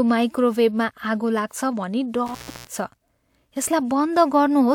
माइक्रोवेवमा आगो लाग्छ भनी डर लाग्छ। यसलाई बन्द गर्नुहोस्